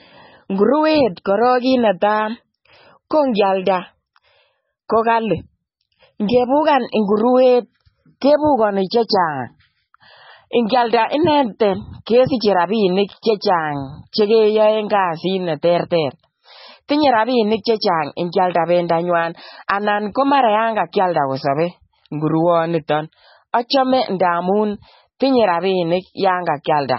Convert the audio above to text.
ngurwet korok ki netai ngealda kokali. ngefukan ngurwet kefukani chechang ngealda kesiche rabinik chechang chekiae kasit ne terter. tinye rabinik chechangngealda bendanyi ana ngealda kosobe ngurwet. achame amu tunye rabinik ya kakialda